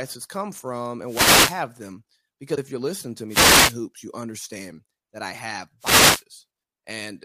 come from and why I have them. Because if you're listening to me talking hoops, you understand that I have biases. And